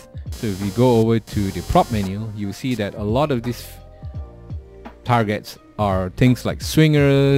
So if you go over to the prop menu, you will see that a lot of these targets are things like swingers